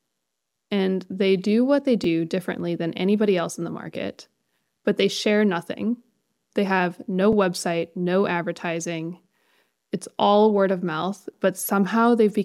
and they do what they do differently than anybody else in the market, but they share nothing. They have no website, no advertising. It's all word of mouth, but somehow they've